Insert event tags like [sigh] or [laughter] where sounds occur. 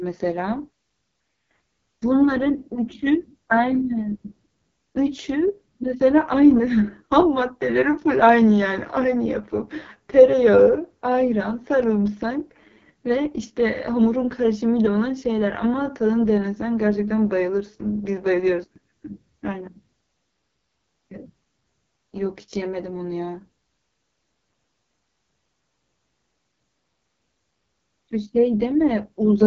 mesela. Bunların üçü aynı. Üçü mesela aynı. [laughs] Ham maddeleri full aynı yani. Aynı yapım. Tereyağı, ayran, sarımsak ve işte hamurun karışımıyla olan şeyler. Ama tadını denesen gerçekten bayılırsın. Biz bayılıyoruz. Aynen. Yok hiç yemedim onu ya. Şu şey deme